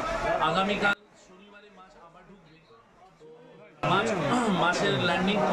আগামীকাল শনিবারে মাছ আবার ঢুকবে তো মাছ মাছের ল্যান্ডিং